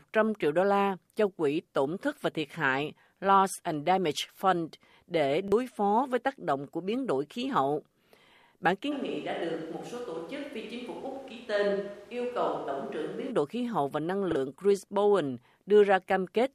100 triệu đô la cho quỹ tổn thất và thiệt hại Loss and Damage Fund để đối phó với tác động của biến đổi khí hậu. Bản kiến nghị đã được một số tổ chức phi chính phủ Úc ký tên yêu cầu Tổng trưởng Biến đổi khí hậu và năng lượng Chris Bowen đưa ra cam kết